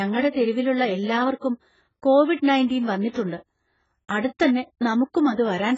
ഞങ്ങടെ തെരുവിലുള്ള എല്ലാർക്കും കോവിഡ് ണയൻറ്റീൻ വന്നിട്ടുണ്ട് , അടുത്തന്നെ നമുക്കും അത് വരാൻ